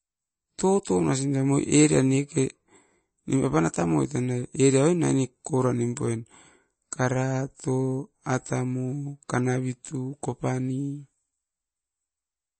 toto nasin era area neken apan atamo tanai moino gold nimpuai moino, karato atamo kanavin, kompani